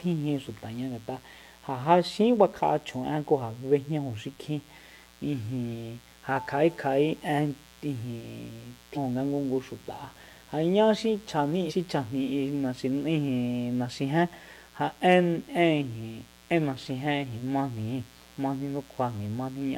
jajatjijin xutaña ngat'a ja xin fa kja'a ckjun'e ku ja b'ejñaju xikjin ijin ja kja'e kja'e en ijin tjimajun nga ngungu xuta ja ña xi chja ni xichjajni k'ui naxi ijin naxijen ja en- en ijin en naxijen majnijin majni nukjuani majni